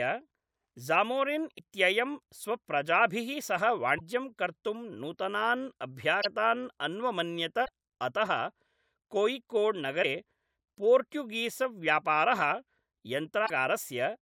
ज़ामोरिन् इत्ययं स्वप्रजाभिः सह वाणिज्यं कर्तुं नूतनान् अभ्यागतान् अन्वमन्यत अतः कोय़िकोड्नगरे पोर्ट्युगीस्व्यापारः यन्त्रागारस्य,